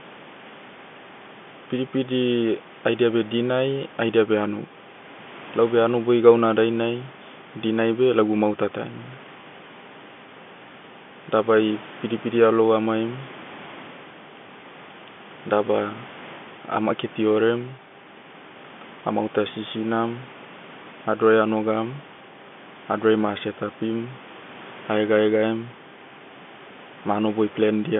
Pidipidi, haidia beh dinai haidia beh hanoboi. Laube hanoboi gauna dainai, dinai beh lagu mahuta taemina. Dabai, pidipidi alou amaim, daba, amaketi orem, amahuta sisinam, hadorai anogam, hadorai ma asetapim, ahegaegaem, ma hanoboi plendia